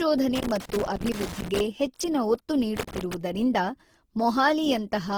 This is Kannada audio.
ಸಂಶೋಧನೆ ಮತ್ತು ಅಭಿವೃದ್ಧಿಗೆ ಹೆಚ್ಚಿನ ಒತ್ತು ನೀಡುತ್ತಿರುವುದರಿಂದ ಮೊಹಾಲಿಯಂತಹ